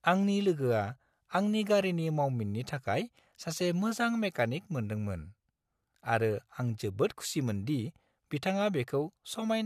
आंनि लोगोआ आंनि गारिनि मावमिननि थाखाय सासे मोजां मेकानिक मोनदोंमोन आरो आं जोबोद खुसिमोन दि बिथाङा बेखौ समायनायै